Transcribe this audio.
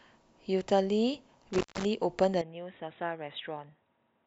Eulalie recently opened a new Salsa restaurant